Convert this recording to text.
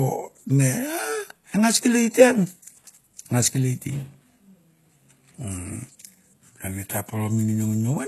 ne 'h' a ngas kelei te an, a ngas kelei te, umm eta poro mi nginonginou an